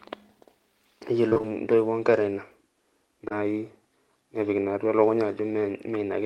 neyiolou intoiwuo onkera ina, nai nepik ina atua elukunya ajo meina ake